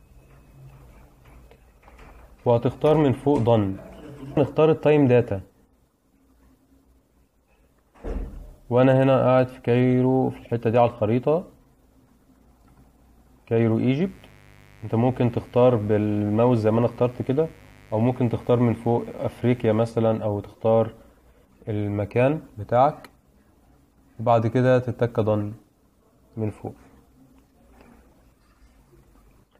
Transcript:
وهتختار من فوق ضن نختار التايم داتا وانا هنا قاعد في كايرو في الحتة دي على الخريطة كايرو ايجيبت انت ممكن تختار بالماوس زي ما انا اخترت كده او ممكن تختار من فوق افريقيا مثلا او تختار المكان بتاعك وبعد كده تتك ضن من فوق